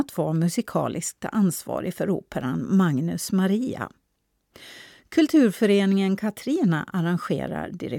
var musikaliskt ansvarig för operan Magnus Maria. Kulturföreningen Katrina arrangerar